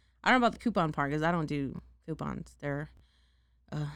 I don't know about the coupon part because I don't do coupons they're uh,